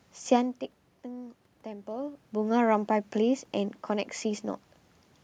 Sian Teck Tng Temple Bunga Rampai Place and Connexis North